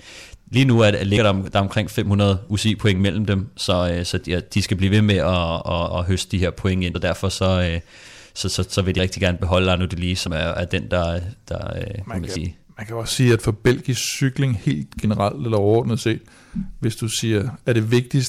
lige nu er, ligger der, der er omkring 500 UCI point mellem dem, så, øh, så de, de skal blive ved med at, at, og høste de her point ind, derfor så... Øh, så, så, så vil de rigtig gerne beholde Arno lige, som er, er den, der, der øh, man, man kan sige. Man kan også sige, at for belgisk cykling helt generelt eller overordnet set, hvis du siger, er det vigtigst,